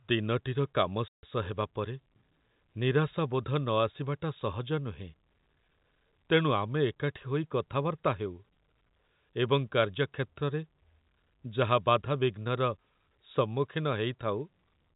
ଦିନଟିର କାମ ଶେଷ ହେବାପରେ ନିରାଶାବୋଧ ନ ଆସିବାଟା ସହଜ ନୁହେଁ, ତେଣୁ ଆମେ ଏକାଠି ହୋଇ କଥାବାର୍ତ୍ତା ହେଉ, ଏବଂ କାର୍ଯ୍ୟକ୍ଷେତ୍ରରେ ଯାହା ବାଧାବିଘ୍ନର ସମ୍ମୁଖୀନ ହେଇଥାଉ,